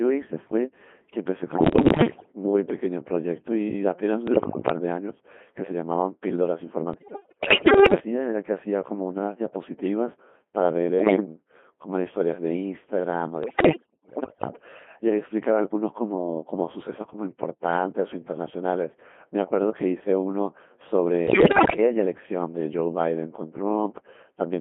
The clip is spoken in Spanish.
yo hice fue que empecé como un muy pequeño proyecto y, y apenas duró como un par de años, que se llamaban píldoras informativas. Y lo que hacía era que hacía como unas diapositivas para ver en, como en historias de Instagram o de Facebook o de WhatsApp, y ahí explicaba algunos como, como sucesos como importantes o internacionales. Me acuerdo que hice uno sobre aquella elección de Joe Biden con Trump, también